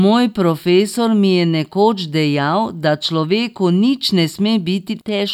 Moj profesor mi je nekoč dejal, da človeku nič ne sme biti